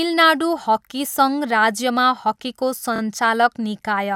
Tamil Nadu hockey सङ्घ राज्यमा हकीको सञ्चालक निकाय